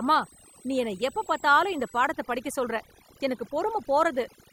அம்மா நீ என்ன எப்பப் பாத்தாலும் இந்த பாடத்தை படிக்க சொல்ற எனக்கு பொறுமப் போறது!